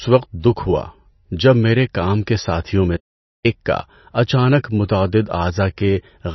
وقت دکھ ہوا جب میرے کام کے ساتھیوں میں ایک کا اچانک متعدد اعضاء کے